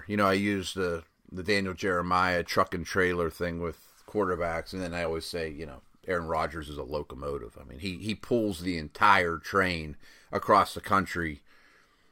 You know, I use the the Daniel Jeremiah truck and trailer thing with quarterbacks, and then I always say, you know, Aaron Rodgers is a locomotive. I mean, he he pulls the entire train across the country.